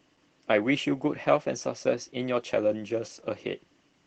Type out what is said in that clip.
I wish you good health and success in your challenges ahead